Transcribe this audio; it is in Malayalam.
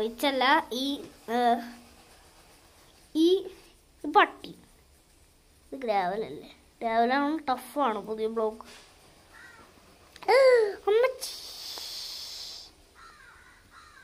വിച്ചല്ല ഈ ഈ പട്ടി ഇത് ഗ്രാവലല്ലേ ഗ്രാവലാണ് ടഫാണ് പുതിയ ബ്ലോക്ക് അമ്മച്ചി